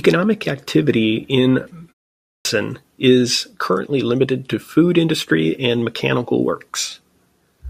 Economic activity in Mezen is currently limited to food industry and mechanical works.